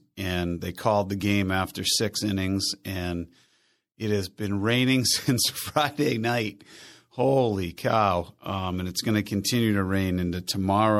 and they called the game after six innings and it has been raining since Friday night. Holy cow. Um, and it's going to continue to rain into tomorrow,